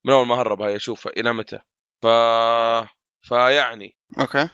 من اول ما هرب هاي اشوف الى متى ف فيعني اوكي